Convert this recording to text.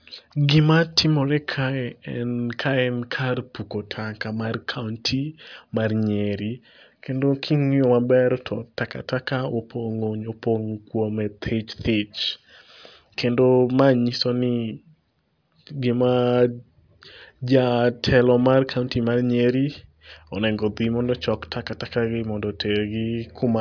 Gimatimore kae en ka en kar puko taka mar kaonti mar Nyeri, kendo king'i maber to takataka opong' kuome thich thich, kendo ma ng'iso ni jatelo mar kaonti mar Nyeri onego dhi mondo ochok takatakagi mondo otergi kuma